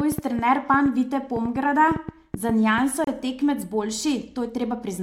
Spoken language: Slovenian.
Fujs, trener Panvite Pomgrada: "Za nianso je tekmec boljši, to je treba